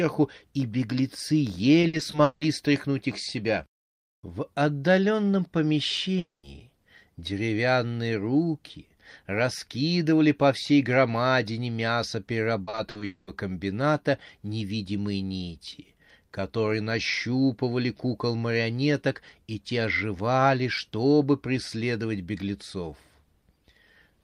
и беглецы еле смогли стряхнуть их с себя. В отдаленном помещении Деревянные руки раскидывали по всей громадине мясо перерабатывающего комбината невидимые нити, которые нащупывали кукол марионеток, и те оживали, чтобы преследовать беглецов.